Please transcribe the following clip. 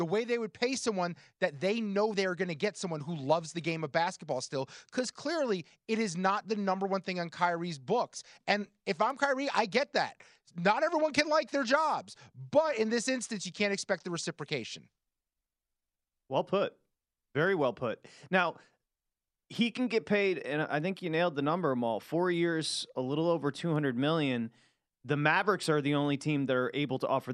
way they would pay someone that they know they're going to get someone who loves the game of basketball still, because clearly it is not the number one thing on Kyrie's books. And if I'm Kyrie, I get that. Not everyone can like their jobs, but in this instance, you can't expect the reciprocation. Well put. Very well put. Now, he can get paid, and I think you nailed the number, Mal. Four years, a little over two hundred million. The Mavericks are the only team that are able to offer